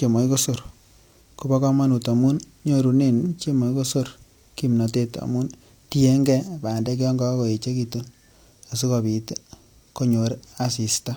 chemokikosor kobo komonut amun nyorunen chemokikosor kimnotet amun tienge bandek yon kokoechegitun asikopit konyor assista